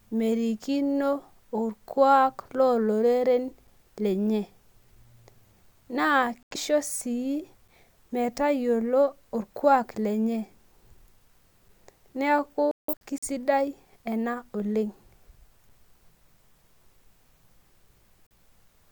merikino olkuak lo loreren lenye na kisho si metayiolo olkuak lenye niaku kisidai ena oleng.